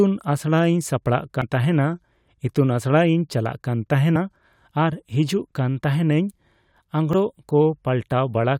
ᱤᱛᱩᱱ ᱟᱥᱲᱟ ᱤᱧ ᱥᱟᱯᱲᱟᱜ ᱠᱟᱱ ᱛᱟᱦᱮᱸᱱᱟ, ᱤᱛᱩᱱ ᱟᱥᱲᱟ ᱤᱧ ᱪᱟᱞᱟᱜ ᱠᱟᱱ ᱛᱟᱦᱮᱱᱟ ᱾ᱟᱨ ᱦᱤᱡᱩᱜ ᱠᱟᱱ ᱛᱟᱦᱮᱱᱟᱹᱧ, ᱟᱸᱜᱽᱨᱚᱵ ᱠᱚ ᱯᱟᱞᱴᱟᱣ ᱵᱟᱲᱟ